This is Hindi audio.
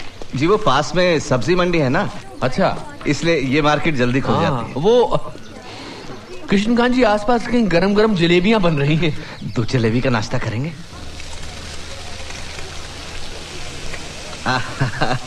जी वो पास में सब्जी मंडी है ना अच्छा इसलिए ये मार्केट जल्दी खुल हाँ, जाती है वो कृष्णकांत जी आसपास कहीं गरम गरम जलेबियां बन रही हैं दो तो जलेबी का नाश्ता करेंगे ये